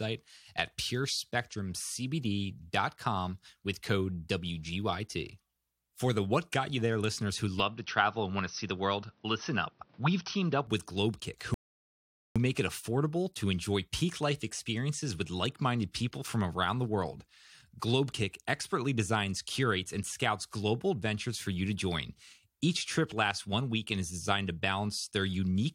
at purespectrumcbd.com with code WGYT. For the What Got You There listeners who love to travel and want to see the world, listen up. We've teamed up with Globekick, who make it affordable to enjoy peak life experiences with like minded people from around the world. Globekick expertly designs, curates, and scouts global adventures for you to join. Each trip lasts one week and is designed to balance their unique